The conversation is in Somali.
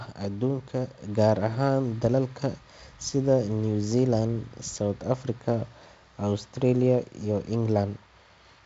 adduunka, gaar ahaan dalalka sida New Zealand, South Africa, Australia, iyo England.